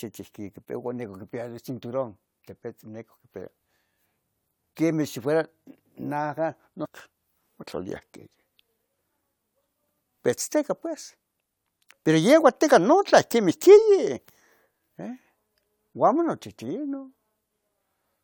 tichichi ihquipia, uan ica quipia icinturon tepetzen pero quemeh si fuera naah motlatliah queh petzteca pues, pero yeuatica notla ihquih mihquiyi eh, una amo nochichi inon,